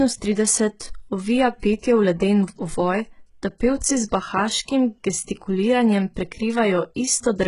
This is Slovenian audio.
trideset, ovija petje v leden ovoj, da pevci z bahaškim gestikuliranjem prikrivajo isto